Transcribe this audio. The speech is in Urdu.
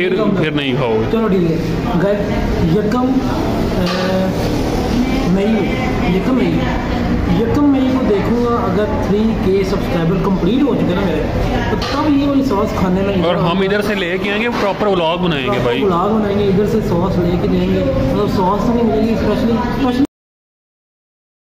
پھر پھر نہیں کھاؤ گے چلو ڈیلے اگر یکم نہیں یکم نہیں یکم میں یہ کو دیکھوں گا اگر 3K سبسکرائبر کمپلیٹ ہو چکے نا میرے تو تب یہ والی سوس کھانے میں اور ہم ادھر سے لے کے آئیں گے پراپر ولاگ بنائیں گے بھائی ولاگ بنائیں گے ادھر سے سوس لے کے دیں گے مطلب سوس نہیں ملے گی اسپیشلی اسپیشل